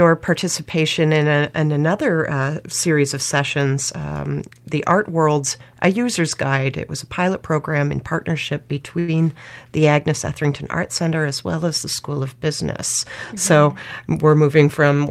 your participation in, a, in another uh, series of sessions, um, the Art World's A User's Guide. It was a pilot program in partnership between the Agnes Etherington Art Center as well as the School of Business. Mm-hmm. So we're moving from